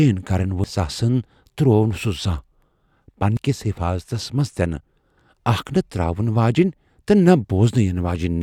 چین کرن وٲلۍ احساسن تر٘وو نہٕ سُہ زانٛہہ ، پننہِ كِس حیفاضتس منز تہِ نہٕ ، اكھ نہٕ تر٘اون واجنۍ، نہٕ بوزنہٕ یِنہٕ واجنۍ